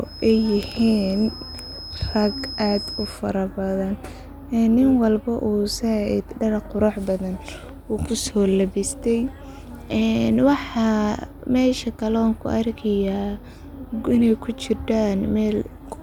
ay yihin raag aad u fara badan. Nin walba uu dhar zaid u qurux badan kuso labistey ,maxan kale oo mesha kuarkaya iney kujidan mel